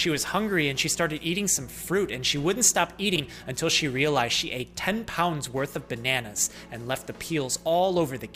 She was hungry and she started eating some fruit, and she wouldn't stop eating until she realized she ate 10 pounds worth of bananas and left the peels all over the